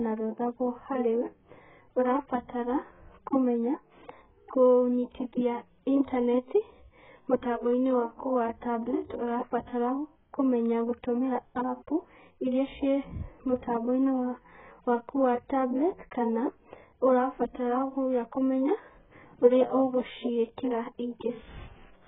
na rũtha harĩ we, ũrabatara kũmenya kũnyitithia intaneti, mũtambo-inĩ waku wa tablet ũrabatara kũmenya gũtũmĩra app iria ciĩ mũtambo-inĩ waku wa tablet kana ũrabatara nginya kũmenya ũrĩa ũgũciĩkĩra ingĩ.